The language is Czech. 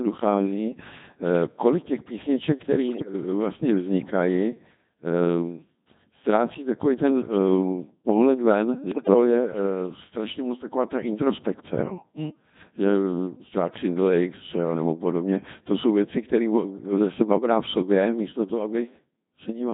dochází, eh, kolik těch písniček, které eh, vlastně vznikají, eh, ztrácí takový ten pohled ven, že to je strašně moc taková ta introspekce. Jo. Hmm. Že třeba Xindle X že jo, nebo podobně, to jsou věci, které se babrá v sobě, místo toho, aby se díval